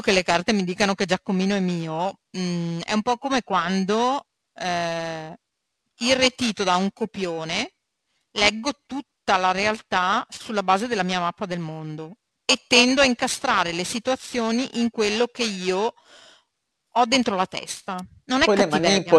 che le carte mi dicano che Giacomino è mio, mh, mhmm, è un po' come quando eh, irretito da un copione leggo tutta la realtà sulla base della mia mappa del mondo e tendo a incastrare le situazioni in quello che io ho dentro la testa. Non è Poi cattiveria. le